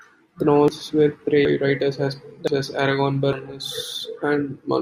The novels were praised by writers as diverse as Aragon, Bernanos, and